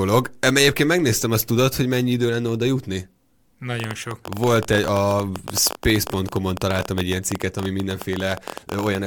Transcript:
Egyébként megnéztem, azt tudod, hogy mennyi idő lenne oda jutni? Nagyon sok. Volt egy, a space.com-on találtam egy ilyen cikket, ami mindenféle olyan